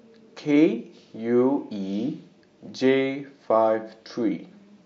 K U E J five three